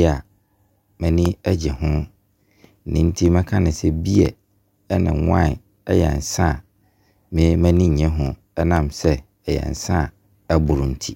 a m’ani gye ho. Ɛno nti mɛka no sɛ beer ne wine ɛyɛ nsan a me m'ani nnye ho. Ɛnam sɛ ɛyɛ nsan a ɛboro nti.